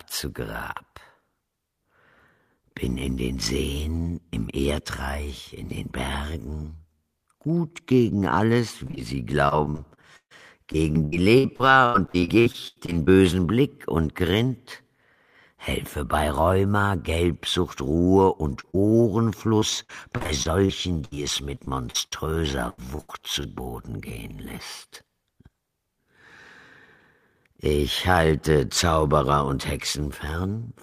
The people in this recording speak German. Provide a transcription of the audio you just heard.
zu Grab bin in den Seen, im Erdreich, in den Bergen, gut gegen alles, wie sie glauben, gegen die Lepra und die Gicht, den bösen Blick und Grind, helfe bei Rheuma, Gelbsucht, Ruhe und Ohrenfluss bei solchen, die es mit monströser Wucht zu Boden gehen lässt. Ich halte Zauberer und Hexen fern,